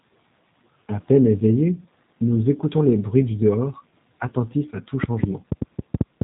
À peine éveillés, nous écoutons les bruits du dehors, attentifs à tout changement.